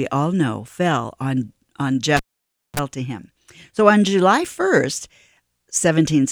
all know, fell on, on fell to him. So on July 1st,